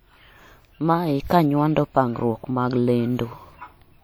maye kanyuando pangruok mag lendo